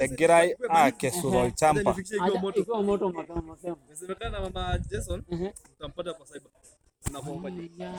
egirai aakesu tol'chamba.